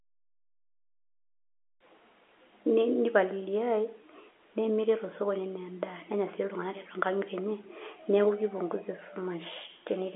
naa ekiremi nipaliliai nemiri tosokoni ena endaa nenya sii iltung'anak tiatua nkang'itie enye, neeku kipunguza esumash